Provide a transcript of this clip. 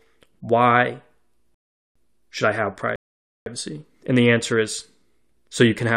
why should I have privacy? And the answer is so you can have